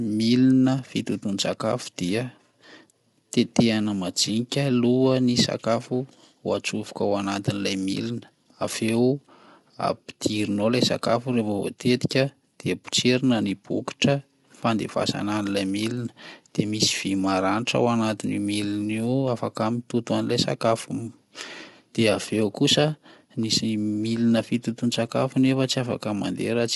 milina fitotoan-tsakafo dia: tetahana madinika aloha ny sakafo ho atsofoka ao anatin'ilay milina, avy eo ampidirina ao lay sakafo rehefa voatetika de potserina ny bokotra fandefasana an'ilay milina, de misy vy maranitra ao anatin'io milina io afaka mitoto an'ilay sakafo io, dia avy eo kosa misy- milina fitotoan-tsakafo nefa tsy afaka mandeha raha